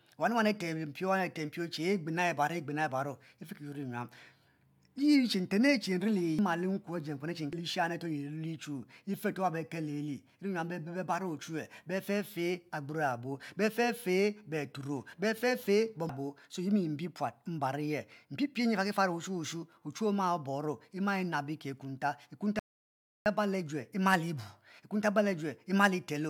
wanu wanu atel mpi ohe che egbena ebarro gbena ibarro ifiki yuora nyuam yiche nten e che iri le yi mmal nkubo ajenkuen lishani ayi mu echu ife areto wab bekelo li iri nyuam be barrow ochuwue befefe agbaro ahabo befefe betuo befefe so yi mi mbi puat ibaro ye mpie pie ifaki wushu ochuwue omabome emmal nab e ki kue ekuntals ekuntals aba lejue malo inab ekumtals abang lejue emalo etelo